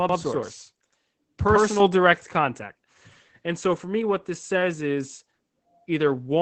Club source, personal direct contact. And so for me, what this says is either one,